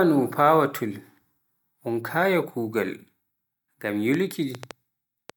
pawatol un kaaya kuugal ngam yuluuki